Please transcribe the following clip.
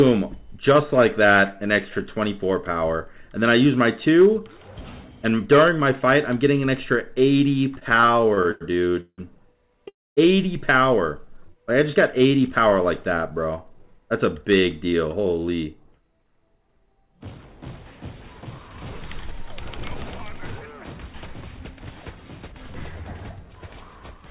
boom, just like that, an extra 24 power. And then I use my 2, and during my fight, I'm getting an extra 80 power, dude. 80 power. I just got 80 power like that, bro. That's a big deal. Holy.